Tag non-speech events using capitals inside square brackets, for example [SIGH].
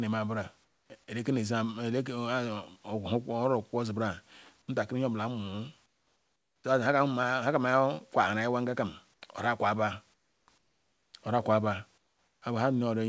nne emeha nbana eleke ne-ezeh-ah [HESITATION] oro-okukwo zi bona ntakiri nyeobula nmuru nhekam ayi kwa-ngakam ora-kwa bah obu hah ori